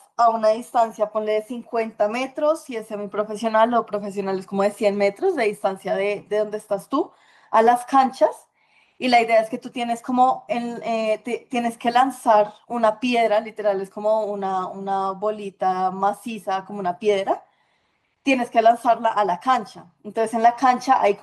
a una distancia, ponle de 50 metros, si es semiprofesional o profesional es como de 100 metros de distancia de, de donde estás tú, a las canchas. Y la idea es que tú tienes como, el, eh, te- tienes que lanzar una piedra, literal, es como una, una bolita maciza, como una piedra, tienes que lanzarla a la cancha. Entonces en la cancha hay